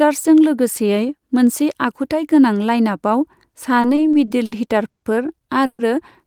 सेटार्सजों लोगोसेयै मोनसे आखुथाय गोनां लाइनआपाव सानै मिडिल हिटारफोर आरो